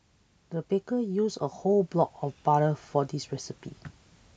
the baker used a whole block of butter for this recipe